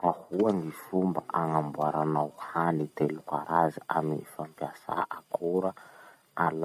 Ahoa gny fomba agnamboaranao hany telo karaza amy fampiasa akora alà